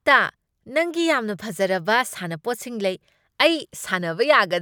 ꯅꯪꯒꯤ ꯌꯥꯝꯅ ꯐꯖꯔꯕ ꯁꯥꯟꯅꯄꯣꯠꯁꯤꯡ ꯂꯩ꯫ ꯑꯩ ꯁꯥꯟꯅꯕ ꯌꯥꯒꯗ꯭ꯔ?